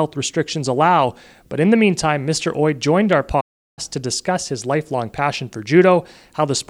health restrictions allow. But in the meantime, Mr. Oye joined our podcast to discuss his lifelong passion for judo, how the